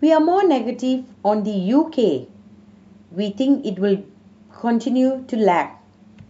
we are more negative on the U K we think it will continue to lag